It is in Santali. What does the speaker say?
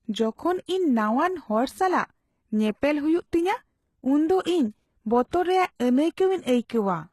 ᱡᱚᱠᱷᱚᱱ ᱤᱧ ᱱᱟᱣᱟᱱ ᱦᱚᱲ ᱥᱟᱞᱟᱜ ᱧᱮᱯᱮᱞ ᱦᱩᱭᱩᱜ ᱛᱤᱧᱟᱹ ᱩᱱᱫᱚ ᱤᱧ ᱵᱚᱛᱚᱨ ᱨᱮᱭᱟᱜ ᱟᱹᱱᱟᱹᱭᱠᱟᱹᱣ ᱤᱧ ᱟᱹᱭᱠᱟᱹᱣᱟ ᱾